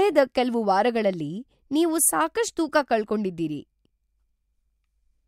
ಕಳೆದ ಕೆಲ್ವು ವಾರಗಳಲ್ಲಿ ನೀವು ಸಾಕಷ್ಟ್ ತೂಕ ಕಳ್ಕೊಂಡಿದ್ದೀರಿ!